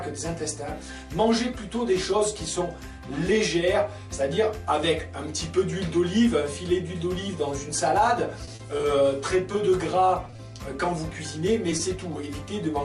que des intestins. Mangez plutôt des choses qui sont légères, c'est-à-dire avec un petit peu d'huile d'olive, un filet d'huile d'olive dans une salade, euh, très peu de gras euh, quand vous cuisinez, mais c'est tout. Évitez de